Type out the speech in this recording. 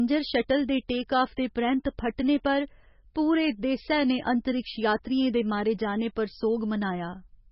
Shuttle दे take off दे परैंत्त फटने पर पूरे देसै ने अंतरिक्ष यात्रियें दे मारे जाने पर सोग मनाया।